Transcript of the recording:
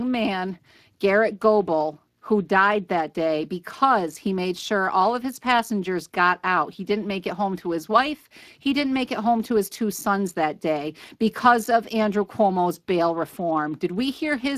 man, Garrett Goebel, who died that day because he made sure all of his passengers got out. He didn't make it home to his wife. He didn't make it home to his two sons that day because of Andrew Cuomo's bail reform. Did we hear his